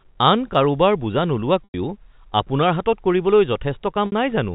আন কাৰোবাৰ বোজা নোলোৱাকৈয়ো আপোনাৰ হাতত কৰিবলৈ যথেষ্ট কাম নাই জানো